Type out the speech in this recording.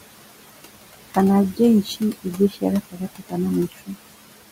kana jenshi inngĩ ciagatagatĩ kana mũico